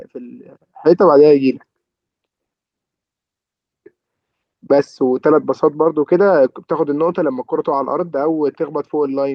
في الحيطه بعدها يجي لك بس وثلاث باصات برضو كده بتاخد النقطه لما الكره تقع على الارض او تخبط فوق اللاين